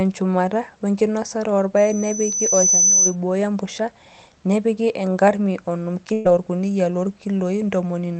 enchumata wenkinosata oorpaek nepiki olchani oibooyo empusha, nepiki ngrami onom kila orkuniyia loorkiloi ntomoni